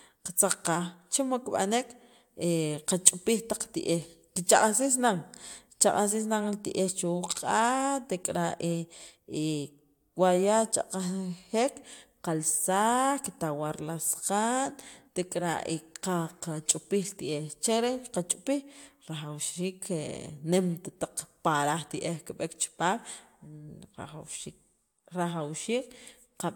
qatzakaaj chemod kib'aneek e ka ch'ipiij taq tieej ki chaq'ajsis nan chaq'ajsis nan li tieej chuq'a' tekara wa' ya chaqajeek kalsaaj kitawar laj saqaan tik'ara' ka kach'ipiij li tieej chiren ka kach'ipiij rajawxiik neem taj paraj tieej kib'ek chipaam rajawxiik